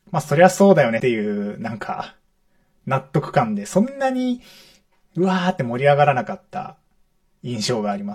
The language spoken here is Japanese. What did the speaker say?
まあそりゃそうだよていう、なんか、納得感で、そんなに、うわーって盛り上がらなかった印象がありま